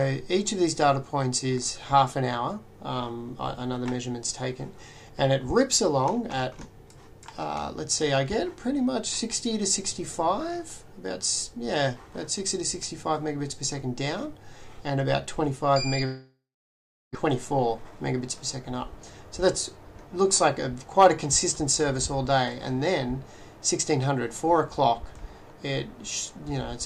each of these data points is half an hour, um, another measurement's taken, and it rips along at uh, let's see, I get pretty much 60 to 65, about, yeah, about 60 to 65 megabits per second down, and about 25 megabits 24 megabits per second up. So that's looks like a quite a consistent service all day, and then 1600, 4 o'clock, it, you know, it's